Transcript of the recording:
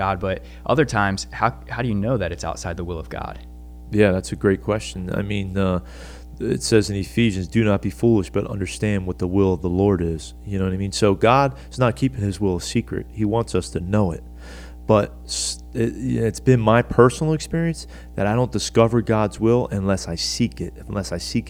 God. But other times, how, how do you know that it's outside the will of God? Yeah, that's a great question. I mean, uh, it says in Ephesians, do not be foolish, but understand what the will of the Lord is. You know what I mean? So God is not keeping his will a secret, he wants us to know it. But it's been my personal experience that I don't discover God's will unless I seek it, unless I seek